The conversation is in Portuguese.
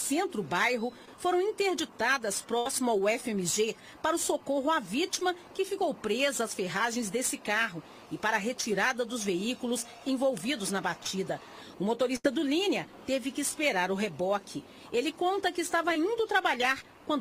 centro-bairro, foram interditadas próximo ao FMG para o socorro à vítima que ficou presa às ferragens desse carro e para a retirada dos veículos envolvidos na batida. O motorista do Linha teve que esperar o reboque. Ele conta que estava indo trabalhar quando